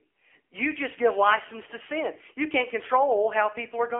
you just give license to sin. You can't control how people are going